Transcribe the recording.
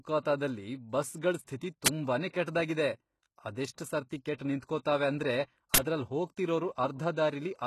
ಕೊಲ್ಕತ್ತಾದಲ್ಲಿ ಬಸ್ಗಳ್ ಸ್ಥಿತಿ ತುಂಬಾನೇ ಕೆಟ್ದಾಗಿದೆ! ಅದೆಷ್ಟ್ ಸರ್ತಿ ಕೆಟ್ ನಿಂತ್ಕೋತಾವೆ ಅಂದ್ರೆ ಅದ್ರಲ್ಲ್ ಹೋಗ್ತಿರೋರು ಅರ್ಧ ದಾರಿಲಿ